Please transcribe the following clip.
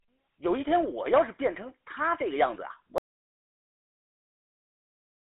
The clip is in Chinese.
有一天我要是变成他这个样子啊，我